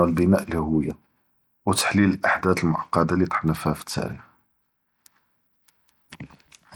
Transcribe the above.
לבנאא אלהאויה, ו תחליל אלאח’דאת אלמעקדה אללי טחנא פ אלתאריח,